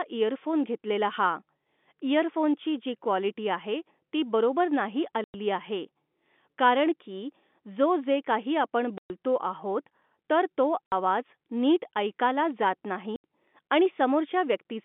earphone घेतलेला हा, इअरफोनची जी क्वालिटी आहे ती बरोबर नाही आलेली आहे, कारण की जो जे काही आपण बोलतो आहोत तर तो आवाज नीट ऐकाला जात नाही आणि समोरच्या व्यक्तीचाही